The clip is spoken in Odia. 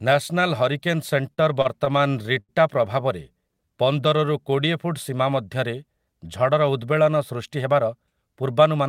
ନ୍ୟାସ୍‌ନାଲ୍‌ ହରିକେନ୍ ସେଣ୍ଟର୍ ବର୍ତ୍ତମାନ ରୀଟା ପ୍ରଭାବରେ ପନ୍ଦରରୁ କୋଡ଼ିଏ ଫୁଟ୍ ସୀମା ମଧ୍ୟରେ ଝଡ଼ର ଉଦ୍‌ବେଳନ ସୃଷ୍ଟି ହେବାର ପୂର୍ବାନୁମାନ